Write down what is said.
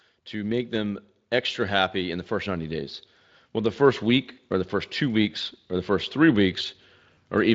to make them extra happy in the first 90 days. Well, the first week or the first two weeks or the first three weeks or even